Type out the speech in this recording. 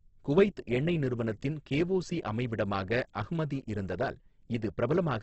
Kuwait எண்ணெய் நிறுவனத்தின் KOC அமைவிடமாக அஹ்மதி இருந்ததால் இது பிரபலமாக